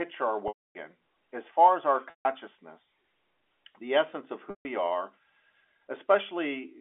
hitch our wagon as far as our consciousness, the essence of who we are, especially